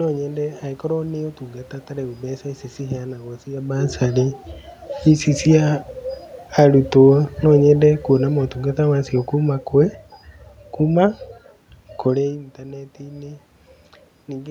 No nyende angĩkorwo nĩ ũtungata ta rĩu mbeca ici iheanagwo cia bursary, ici cia arutwo no nyende kuona motungata macio kuma kwĩ, kuma kũrĩ intaneti-inĩ, ningĩ